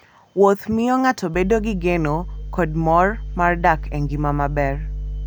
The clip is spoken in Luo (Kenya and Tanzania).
Wuoth miyo ng'ato bedo gi geno kod mor mar dak e ngima maber.